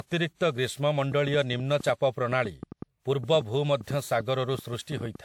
ଅତିରିକ୍ତ ଗ୍ରୀଷ୍ମମଣ୍ଡଳୀୟ ନିମ୍ନ ଚାପ ପ୍ରଣାଳୀ ପୂର୍ବ ଭୂମଧ୍ୟସାଗରରୁ ସୃଷ୍ଟି ହୋଇଥାଏ